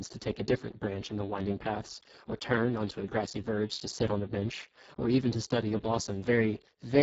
to take a different branch in the winding paths, or turn onto a grassy verge to sit on a bench, or even to study a blossom very, very